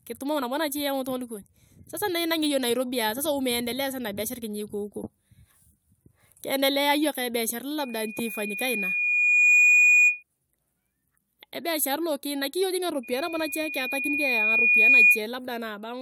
kitumau nabo nache yun ngitunga lukon. Sasa na inangea iyong nairobi, sasa umehendelea sasa na biashara yenye iko uko. Kiendelea iyong ka ebishar labda niti ifanyi kaina, ebieshar loo kiinak ngaropiyae nabo nache kiyatakin ka ngaropiyae nache labda na abar ka